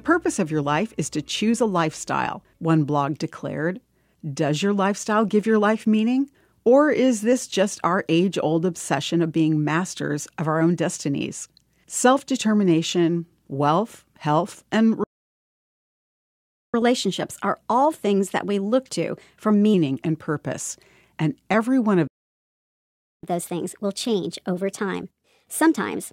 purpose of your life is to choose a lifestyle, one blog declared. Does your lifestyle give your life meaning? Or is this just our age old obsession of being masters of our own destinies? Self determination, wealth, health, and relationships are all things that we look to for meaning and purpose and every one of those things will change over time. Sometimes